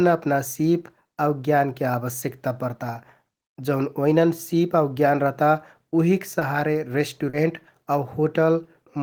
अपना सिप आउ ज्ञानके आवश्यकता परता । जौन ओइनन सिप आउ ज्ञान रहता उहिक सहारे रेष्‍टुरेन्ट आउ होटल